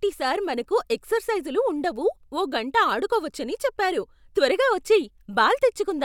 Sir మనకు ఎక్సర్సైజులు ఉండవు, ఓ గంట ఆడుకోవచ్చని చెప్పారు! త్వరగా వచ్చేయ్, బాల్ తెచ్చుకుందాం!